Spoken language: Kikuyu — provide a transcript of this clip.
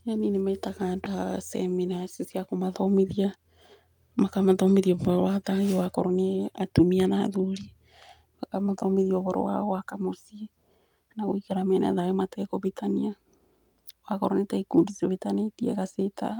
Yani nĩ metaga andũ ta seminar ici cia kũmathomithia makamathoimithia ũboro wa ta akorwo nĩ atumia kana nĩ athuri akamathomithia ũboro wa gwaka muciĩ. Na gũikara mena thayu matekũbĩtania, wakorwo nĩ ta ikundi cibĩtanĩtie agaciĩta